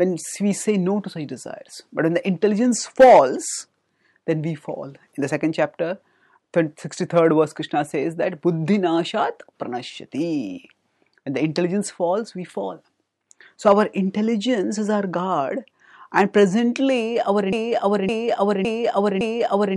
when we say no to such desires. But when the intelligence falls, then we fall. In the second chapter, 63rd verse, Krishna says that buddhi nashat pranashyati. When the intelligence falls, we fall. So our intelligence is our guard, and presently our